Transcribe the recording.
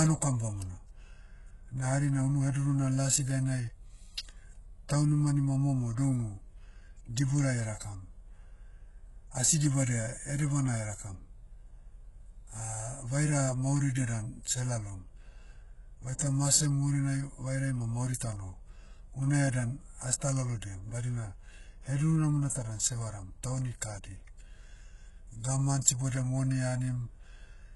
bemanokam bamona. Na hari na unu hedurudia na lasi dainai, taunimanima momo dounu, diburai erakam. Asi dibadia edebana erakam. vaira mauridia dan selalom. Baita mase murinai, vairai ma mauri ta noho. Unaia dan astalalodiam badina, heduru namona ta dan sevaram, tauani kahadei. Gavman sibodia moni eanim,